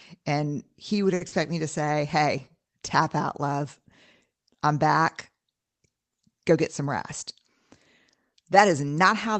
And he would expect me to say, Hey, tap out, love. I'm back. Go get some rest. That is not how